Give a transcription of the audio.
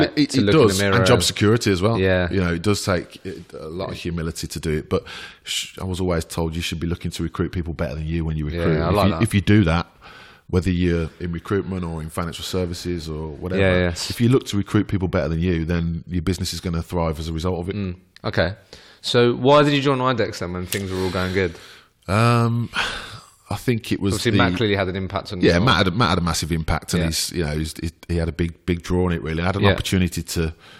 it, it, to look does, in the mirror and job security as well. Yeah, you know, it does take a lot of humility to do it. But I was always told you should be looking to recruit people better than you when you recruit. Yeah, if, like you, if you do that, whether you're in recruitment or in financial services or whatever, yeah, if you look to recruit people better than you, then your business is going to thrive as a result of it. Mm, okay. So why did you join IDEX then when things were all going good? Um, I think it was. Obviously, the, Matt clearly had an impact on. Yeah, Matt had, Matt had, a massive impact, and yeah. he's you know he's, he had a big big draw on it. Really, I had an yeah. opportunity to